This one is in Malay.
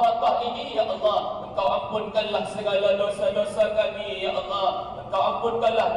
barakah ini Ya Allah Engkau ampunkanlah segala dosa-dosa kami Ya Allah Engkau ampunkanlah